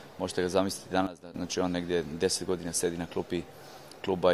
Možete ga zamisliti danas, da, znači on negdje deset godina sedi na klupi kluba